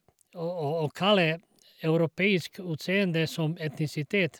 å å Å kalle europeisk utseende som etnisitet...